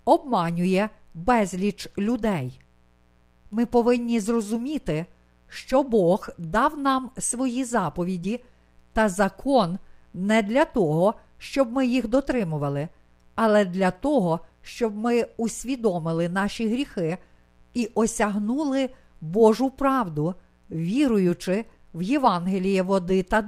обманює безліч людей. Ми повинні зрозуміти, що Бог дав нам свої заповіді та закон не для того, щоб ми їх дотримували, але для того, щоб ми усвідомили наші гріхи і осягнули Божу правду, віруючи в Євангеліє води та